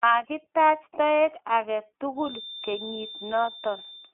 makitach toek age tugul kenyit noto